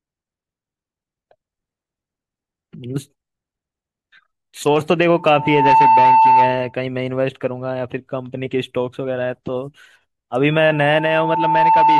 मतलब सोर्स तो देखो काफी है जैसे बैंकिंग है कहीं मैं इन्वेस्ट करूंगा या फिर कंपनी के स्टॉक्स वगैरह है तो अभी मैं नया नया हूँ मतलब मैंने कभी